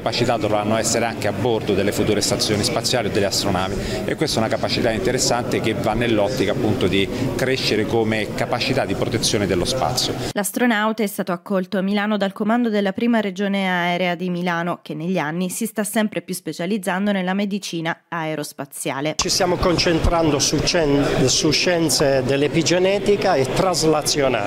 capacità dovranno essere anche a bordo delle future stazioni spaziali o delle astronavi e questa è una capacità interessante che va nell'ottica appunto di crescere come capacità di protezione dello spazio. L'astronauta è stato accolto a Milano dal comando della prima regione regione aerea di Milano che negli anni si sta sempre più specializzando nella medicina aerospaziale. Ci stiamo concentrando su, su scienze dell'epigenetica e traslazionali.